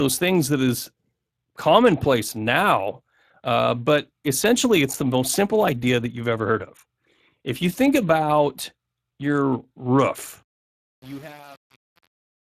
those things that is commonplace now, uh, but essentially it's the most simple idea that you've ever heard of. If you think about your roof, you have a triangle